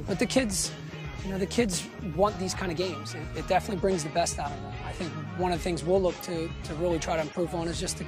but the kids, you know, the kids want these kind of games. It, it definitely brings the best out of them. I think one of the things we'll look to, to really try to improve on is just the